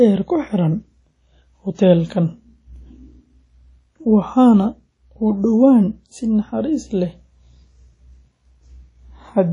dheer ku xiran hudheelkan, waxaana uu dhowaan si naxariis leh